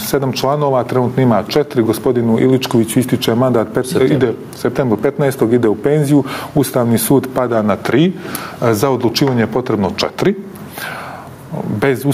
sedam članova, trenutno ima četiri, gospodinu Iličkoviću ističe mandat septembru 15. ide u penziju, Ustavni sud pada na tri, za odlučivanje je potrebno četiri. Bez